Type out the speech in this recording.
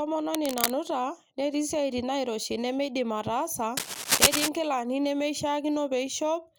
entomononi nanuta netii isiatin nairoshi nemeidim ataasa netii inkilani nemeishakino peishop